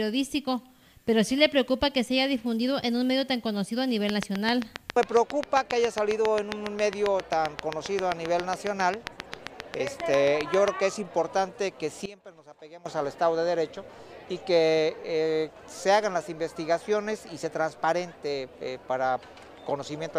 periodístico, pero sí le preocupa que se haya difundido en un medio tan conocido a nivel nacional. Me preocupa que haya salido en un medio tan conocido a nivel nacional. Este, yo creo que es importante que siempre nos apeguemos al Estado de Derecho y que eh, se hagan las investigaciones y se transparente eh, para conocimiento